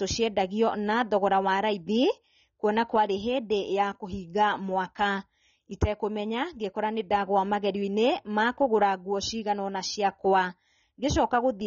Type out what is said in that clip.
ciendagio na thogora wa raithi kuona kwarĩ hĩndĩ ya kũhinga mwaka. Itekũmenya ngĩkora nĩ ndagũa magerio-inĩ ma kũgũra nguo cigana ũna ciakwa. Ngĩcoka gũthiĩ